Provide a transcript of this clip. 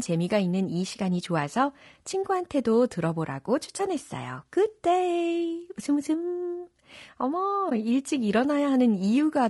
재미가 있는 이 시간이 좋아서 친구한테도 들어보라고 추천했어요. 굿데이! 웃음 웃음. 어머, 일찍 일어나야 하는 이유가